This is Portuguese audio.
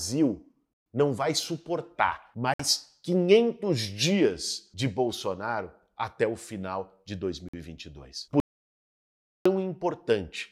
Brasil não vai suportar mais 500 dias de Bolsonaro até o final de 2022. Por tão importante